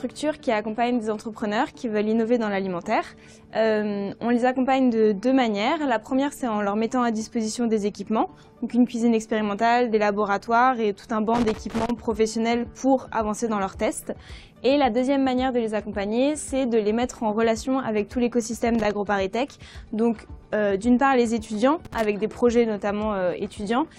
structure qui accompagne des entrepreneurs qui veulent innover dans l'alimentaire. Euh, on les accompagne de deux manières. La première, c'est en leur mettant à disposition des équipements, donc une cuisine expérimentale, des laboratoires et tout un banc d'équipements professionnels pour avancer dans leurs tests. Et la deuxième manière de les accompagner, c'est de les mettre en relation avec tout l'écosystème d'AgroParisTech. Donc euh, d'une part les étudiants, avec des projets notamment euh, étudiants,